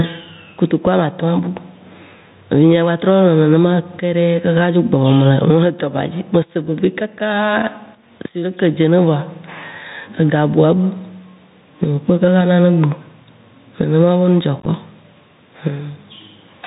kotoku ame atɔ̃a bu. Evinyea gba trɔ le nenea kakaa dzo gbɔ mexe le dɔ ba dzi, me se veve kakaaa sie leke edze nene vɔa, ega bua ebu nye me kpɔe kaka na ne egbe o. Nenema be nu dzɔ kpɔ